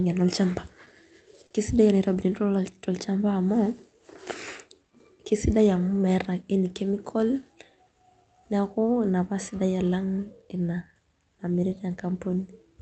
enolchamba, kisidai enolchamba amu meeta chemical